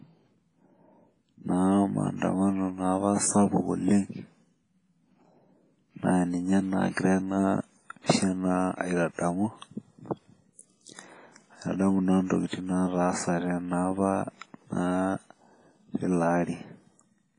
naa maandamano naa apa, sapuk oleng, naapushanan aitadamu. aitadamu naa ntokitin naatasate naa apa teilo ari.